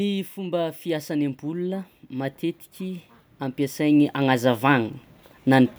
Ny fomba fiasan'ny ampola matetiky ampiasaigny agnazavagna na ny